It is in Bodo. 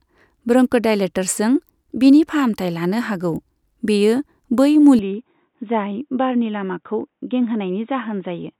ब्रन्क'डायलेटर्सजों बिनि फाहामथाइ लानो हागौ, बेयो बै मुलि जाय बारनि लामाखौ गेंहोनायनि जाहोन जायो,